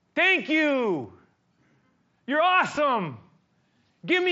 Thank you. You're awesome. Gimme,